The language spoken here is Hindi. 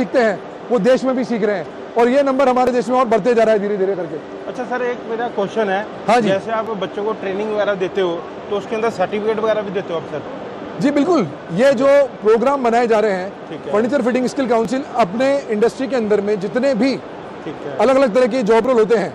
सीखते हैं वो देश में भी सीख रहे हैं और ये नंबर हमारे देश में और बढ़ते जा रहा है धीरे धीरे करके अच्छा सर एक मेरा क्वेश्चन है हाँ जी जैसे आप बच्चों को ट्रेनिंग वगैरह देते हो तो उसके अंदर सर्टिफिकेट वगैरह भी देते हो आप सर जी बिल्कुल ये जो प्रोग्राम बनाए जा रहे हैं फर्नीचर फिटिंग स्किल काउंसिल अपने इंडस्ट्री के अंदर में जितने भी अलग अलग तरह के जॉब रोल होते हैं